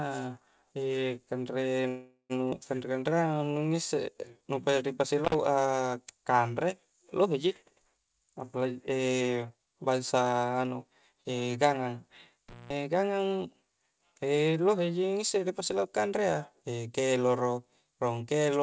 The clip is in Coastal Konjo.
kanre-kanreangan nu ngissek nu pa ripasilauk a kanre loheji apalagi bangsa anu gangang, gangang lohe ji ngisse ripasilau kanre iya keloro, raung